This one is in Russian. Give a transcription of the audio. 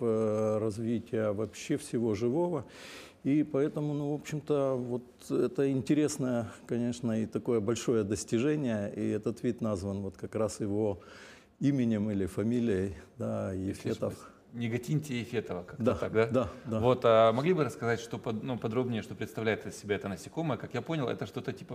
э, развития вообще всего живого. И поэтому, ну, в общем-то, вот это интересное, конечно, и такое большое достижение, и этот вид назван вот как раз его именем или фамилией, да, Ефетов. Негатин Фетова, как да, так, да? Да, да. Вот, а могли бы рассказать, что под, ну, подробнее, что представляет из себя это насекомое? Как я понял, это что-то типа